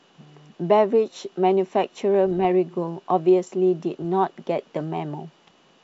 beverage manufacturer Marigold obviously did not get the memo